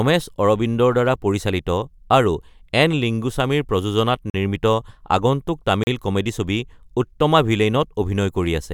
ৰমেশ আৰাবিন্দৰ দ্বাৰা পৰিচালিত আৰু এন লিংগুছামীৰ প্ৰযোজনাত নিৰ্মিত আগন্তুক তামিল কমেডী ছবি উত্তমা ভিলেইন ত অভিনয় কৰি আছে।